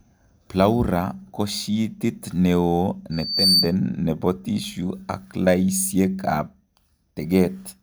Pleura ko sheetit neoo netenden nebo tissue ak laiisiek ab teget